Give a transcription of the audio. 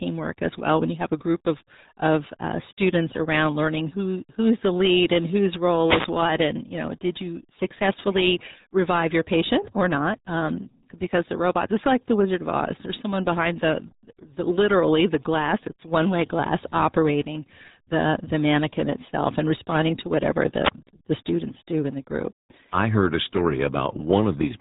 teamwork as well when you have a group of, of uh, students around learning who, who's the lead and whose role is what. And, you know, did you successfully revive your patient or not? Um, because they're robots. It's like the Wizard of Oz. There's someone behind the, the literally the glass. It's one way glass operating the the mannequin itself and responding to whatever the the students do in the group. I heard a story about one of these